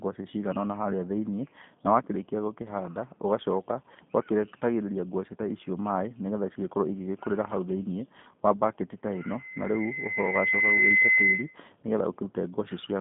ngwacĩ cikĩigana ũna harĩa thĩinĩ na wakĩrĩkia gũkĩhanda ũgagĩitagĩrĩria ngwacĩ ta icio maaĩ nĩgetha cigĩkorwo cigĩkurĩra hau thĩinĩ wa backeti ta ĩno na rĩu ũgacoka gũita tĩri nĩgetha ũgĩkĩruta ngwacĩ